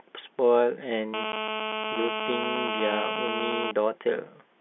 spoilt and doting their only daughter